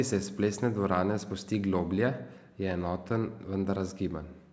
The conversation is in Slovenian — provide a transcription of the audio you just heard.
se iz Plesne dvorane spusti globlje, je enoten, vendar razgiban.